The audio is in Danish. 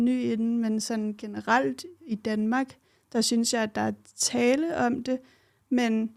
ny i den, men sådan generelt i Danmark, der synes jeg, at der er tale om det, men